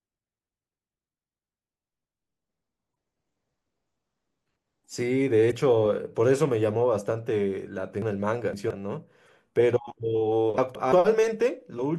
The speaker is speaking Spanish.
sí, de hecho, eh, por eso me llamó bastante la atención el manga, ¿no? Pero actualmente lo